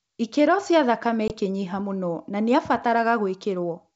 Ikĩro cia thakame ikĩnyiha mũno na nĩabataraga gũĩkĩrũo